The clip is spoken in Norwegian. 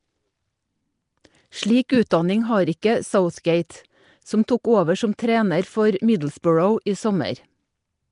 Slik utdanning har ikke Southgate, som tok over som trener for Middlesbrough i sommer.